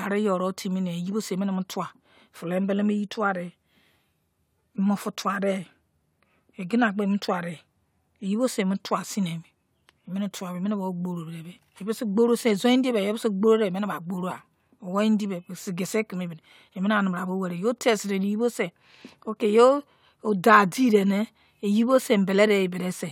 taru yuron sin bo emine yeibosei eminimo tuwa fulo embelemo yei bosei emonino towa mufo tuwadei, egina kpo emo tuwadei eyeibo sei emu tuwadein neibe emini tubabo, emini okgoru deibei ebise okgbora double izon-india bai emi bai kgbora ya owu-indi be kisi kon mie emini otesti dei yoei odadidene yeibo sei embele dein ye sei